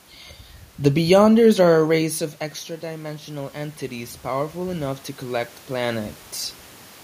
The Beyonders are a race of extra-dimensional entities powerful enough to collect planets.